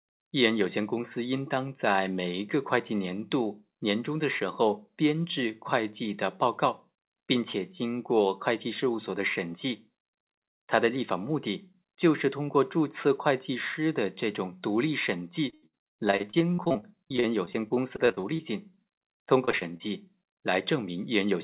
一人有限公司应当在每一个会计年度年终的时候编制会计的报告，并且经过会计事务所的审计。它的立法目的就是通过注册会计师的这种独立审计，来监控一人有限公司的独立性，通过审计来证明一人有